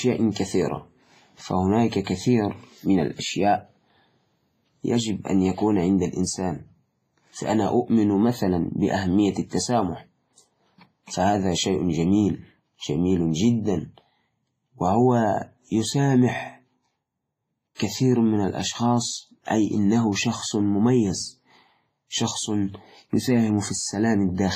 بالنسبة لي هو قيمة التسامح. هو من أن التسامح يساعد في بناء علاقات إيجابية ويقلل من النزاعات. إذا تعلمنا نتقبل اختلافات بعضنا، نقدرنعيش بسلام ونحقق التفاهم. أود تعليم الآخرين أهمية التفاهم والإحترام المتبادل. لأن هالشيء يمكن